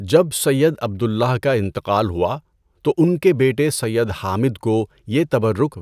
جب سید عبد اللہ کا انتقال ہوا تو ان کے بیٹے سید حامد کو یہ تبرک